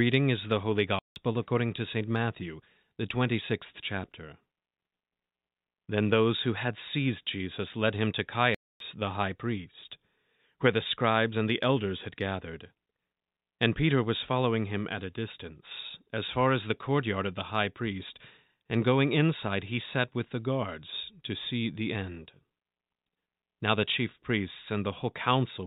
reading is the Holy Gospel according to St. Matthew, the 26th chapter. Then those who had seized Jesus led him to Caiaphas the high priest, where the scribes and the elders had gathered. And Peter was following him at a distance, as far as the courtyard of the high priest, and going inside he sat with the guards to see the end. Now the chief priests and the whole council